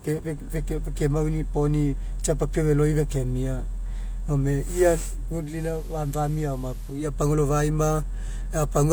fekemaunipoi papiau feloi fekemia gome ia good leader famia aoma puo ia pagua alo faima a'a pagua